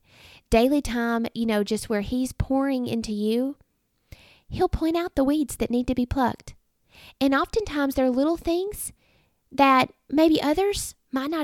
daily time, you know, just where He's pouring into you, He'll point out the weeds that need to be plucked. And oftentimes there are little things that maybe others might not